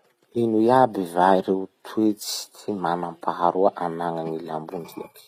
Ino iaby va reo toetsy tsy manam-paharoa anagnan'ny labondriaky?